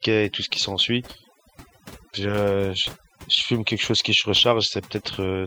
et tout ce qui s'ensuit. Je, je, je fume quelque chose qui se recharge. C'est peut-être, euh,